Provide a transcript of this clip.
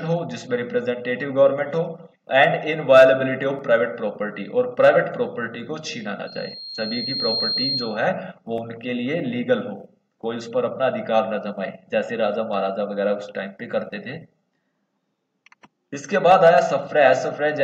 हो जिसमें representative government हो and inviolability of private property और प्राइवेट प्रॉपर्टी को छीना ना जाए सभी की प्रॉपर्टी जो है वो उनके लिए लीगल हो कोई उस पर अपना अधिकार न जमाए जैसे राजा महाराजा वगैरह उस टाइम पे करते थे इसके बाद आया सफ्रेज सफ्रेज